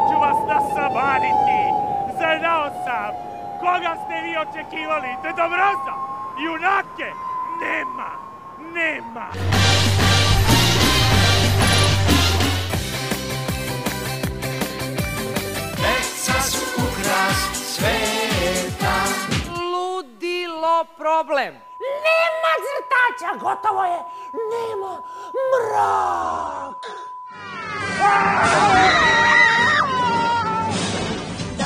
ću vas nasavaliti! Znao sam! Koga ste vi očekivali? te mraza, Junake! Nema! Nema! Deca su ukras sveta Ludilo problem! Nema crtača! Gotovo je! Nema mraza.